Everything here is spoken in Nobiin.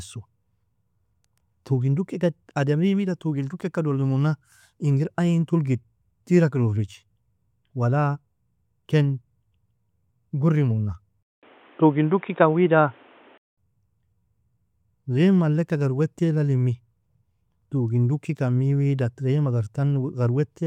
tugin duki kat ademri wida tugin duki ka dolimona ingir aintul getirakir ureji wala ken guri mona tukin dukikan wida غيم malek agar wetela limi tugin dukikan miwida غيم agartan agar wetela